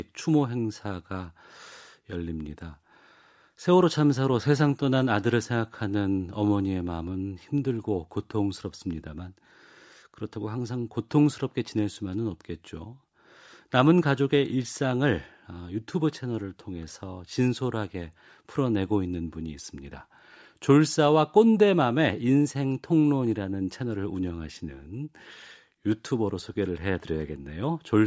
추모 행사가 열립니다. 세월호 참사로 세상 떠난 아들을 생각하는 어머니의 마음은 힘들고 고통스럽습니다만 그렇다고 항상 고통스럽게 지낼 수만은 없겠죠. 남은 가족의 일상을 아, 유튜브 채널을 통해서 진솔하게 풀어내고 있는 분이 있습니다. 졸사와 꼰대맘의 인생 통론이라는 채널을 운영하시는 유튜버로 소개를 해드려야겠네요.